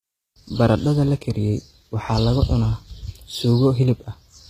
Baradhada la kariyey waxaa lagu cunaa suugo hilib ah.